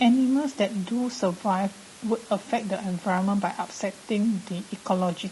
animals that do survive would affect the environment by upsetting the